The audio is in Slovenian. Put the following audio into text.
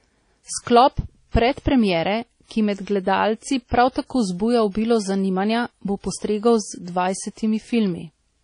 Sklop Predpremiere, ki med gledalci prav tako zbuja obilo zanimanja, bo postregel z dvajsetimi filmi.